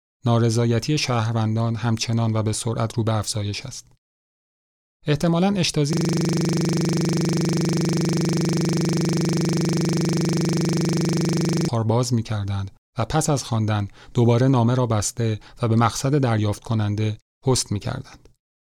نارضایتی شهروندان همچنان و به سرعت رو به افزایش است. احتمالا اشتازی بخار باز می کردند و پس از خواندن دوباره نامه را بسته و به مقصد دریافت کننده هست می کردند.